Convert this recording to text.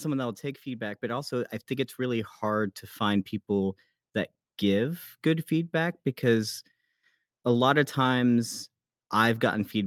someone that will take feedback, but also I think it's really hard to find people that give good feedback because a lot of times I've gotten